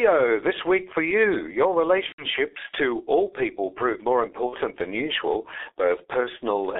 Leo, this week for you, your relationships to all people prove more important than usual both personal